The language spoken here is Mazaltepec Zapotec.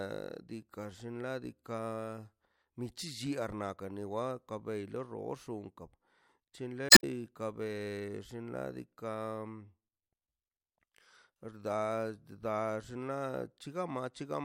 diika xinladika michi lliarna nakani wa pues lo xoinllon chinḻei ka be xinladika da da xinla chigama chigama